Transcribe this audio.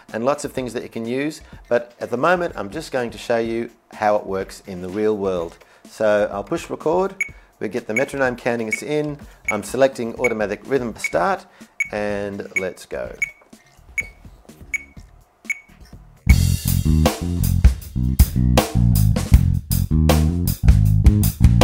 and lots of things that you can use, but at the moment I'm just going to show you how it works in the real world. So I'll push record, we get the metronome counting us in. I'm selecting automatic rhythm start and let's go.